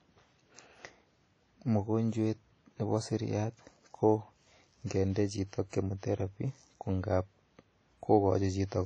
Mogonjwet nepo seriat ko ngende chito chemoteraphy ko ngap kokochi chito